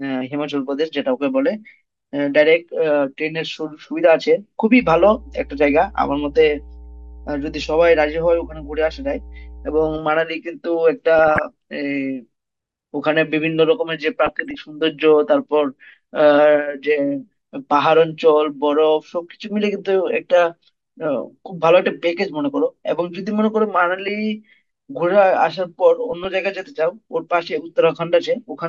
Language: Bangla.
আহ, হিমাচল প্রদেশ যেটা ওকে বলে ডাইরেক্ট ট্রেনের সু- সুবিধা আছে খুবই ভালো একটা জায়গা আমার মতে আহ, যদি সবাই রাজি হয় ওখানে ঘুরে আসা যায় এবং মানালি কিন্তু একটা ওখানে বিভিন্ন রকমের যে প্রাকৃতিক সৌন্দর্য তারপর আহ যে পাহাড় অঞ্চল বরফ সবকিছু মিলে কিন্তু একটা আহ, খুব ভালো একটা প্যাকেজ মনে করো এবং যদি মনে করো মানালি ঘুরে আসার পর অন্য জায়গায় যেতে চাও ওর পাশে উত্তরাখণ্ড আছে ওখানেও